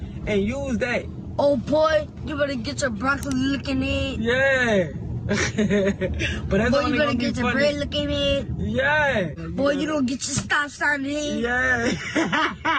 and use that. Oh boy, you better get your broccoli looking in. Yeah. but that's Boy, only you gonna, gonna get your bread looking at. Yeah. Boy, you don't get your stop sign in. Yeah.